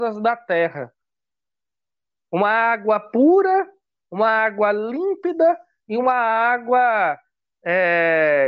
da terra. Uma água pura uma água límpida e uma água é,